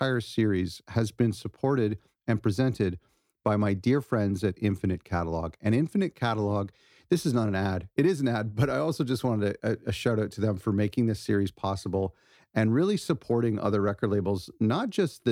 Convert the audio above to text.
series, has been supported and presented by my dear friends at Infinite Catalog. And Infinite Catalog, this is not an ad. It is an ad, but I also just wanted a, a shout out to them for making this series possible and really supporting other record labels, not just this